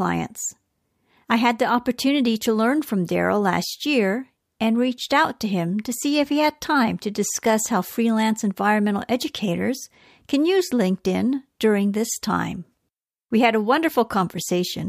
clients. I had the opportunity to learn from Daryl last year and reached out to him to see if he had time to discuss how freelance environmental educators can use LinkedIn during this time. We had a wonderful conversation,